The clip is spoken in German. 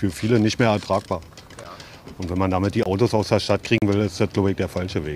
für viele nicht mehr ertragbar. Und wenn man damit die Autos aus der Stadt kriegen will, ist das, glaube ich, der falsche Weg.